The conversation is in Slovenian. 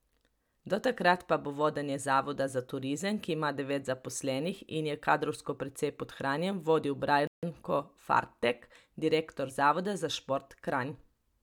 Do takrat pa bo vodenje zavoda za turizem, ki ima devet zaposlenih in je kadrovsko precej podhranjen, vodil Branko Fartek, direktor Zavoda za šport Kranj.